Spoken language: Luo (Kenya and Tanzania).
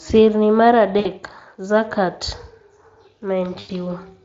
Sirni mar adek: Zakat (Chiwo).